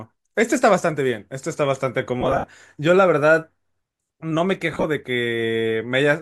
Este está bastante bien, este está bastante cómoda. Yo la verdad, No me quejo de que me haya,